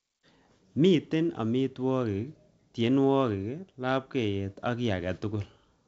Mitei amitwogik, tienwogik, lapkeiyet aka kiy age tugul